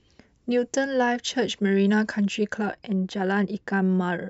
Newton Life Church Marina Country Club and Jalan Ikan